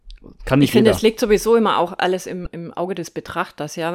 kann nicht ich. Ich finde, es liegt sowieso immer auch alles im, im Auge des Betrachters, ja,